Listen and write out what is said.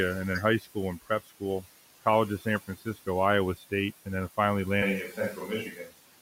and then high school and prep school, College of San Francisco, Iowa State, and then finally landing at Central Michigan.